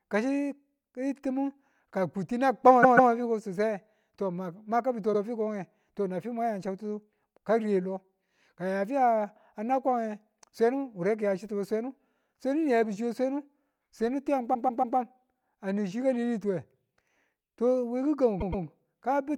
kafin timu ka nku kagi tiniyu a kwam we fiko to makabitu we fiko to nanfi mwan yan chabtitu karilo kamu yafiya na kwame swennu wure ki yachi we swennu swennu yachi swennu swennu tiyen kwam ane chi kaledetuwe to we gi̱gangengu kan